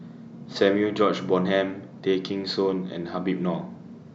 Samuel George Bonham Tay Kheng Soon and Habib Noh